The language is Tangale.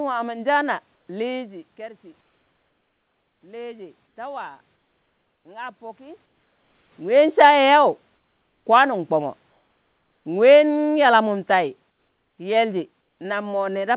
waamonjaana liizi, kersi liizi ta wạa n ap poki nween sạa yau yau kwanun komo, nween yalamum tại, yelji, nam mo ne da